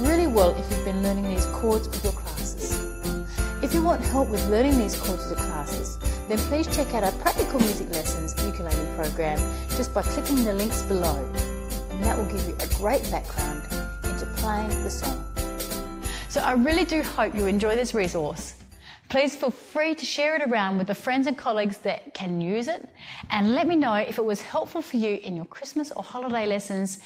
really well if you've been learning these chords with your classes. If you want help with learning these chords with your classes, then please check out our practical music lessons ukulele program just by clicking the links below, and that will give you a great background into playing the song. So I really do hope you enjoy this resource. Please feel free to share it around with the friends and colleagues that can use it, and let me know if it was helpful for you in your Christmas or holiday lessons